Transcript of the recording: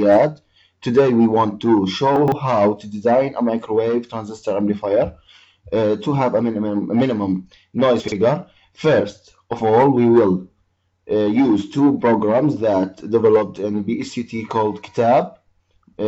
Ziad. Today we want to show how to design a microwave transistor amplifier uh, to have a minimum, a minimum, noise figure. First of all, we will uh, use two programs that developed in BECT called Ketab